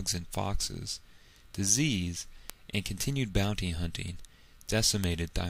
and foxes, Disease and continued bounty hunting decimated